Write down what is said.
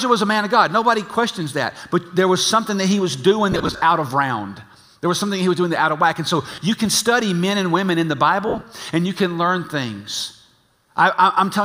was a man of God. Nobody questions that. But there was something that he was doing that was out of round. There was something he was doing that out of whack. And so you can study men and women in the Bible and you can learn things. I, am telling